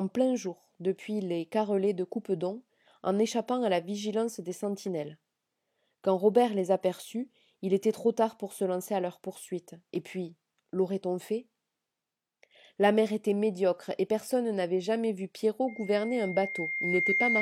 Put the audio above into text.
en plein jour, depuis les carrelés de Coupedon, en échappant à la vigilance des sentinelles. Quand Robert les aperçut, il était trop tard pour se lancer à leur poursuite. Et puis, l'aurait-on fait La mer était médiocre et personne n'avait jamais vu Pierrot gouverner un bateau. Il n'était pas